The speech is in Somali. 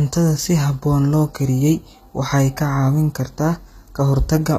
Cuntada si habboon loo kariyey waxay kaa caawin kartaa ka hortagga